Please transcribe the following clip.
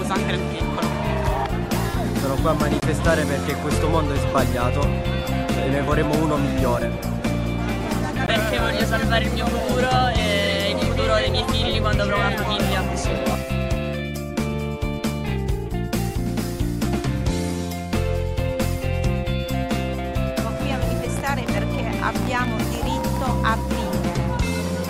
anche nel piccolo. Sono qui a manifestare perché questo mondo è sbagliato e ne vorremmo uno migliore. Perché voglio salvare il mio futuro